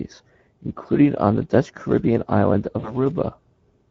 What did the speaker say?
including on the Dutch-Caribbean island of Aruba.